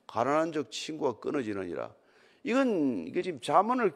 가난한 적 친구가 끊어지느니라. 이건 이게 지금 자문을